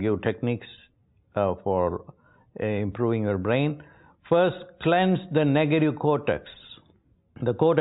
give techniques uh, for uh, improving your brain? First, cleanse the negative cortex. The cortex,